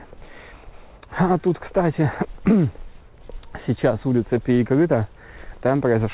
А тут, кстати, сейчас улица перекрыта. Там произошел